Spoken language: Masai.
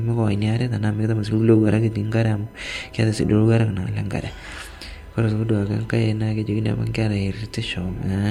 mikiwa inaare anaa mikitama sii duake lkule lowuarak etii inkare amuu ketae sii duake lowuarak naa le inkare, ore duake aitoli inkae naa kejokini apake i kera eiritisho naa